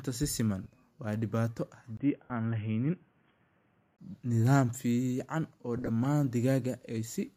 si siman waa dibato hadi an lahaynin nidam fican oo daman digaga aay sii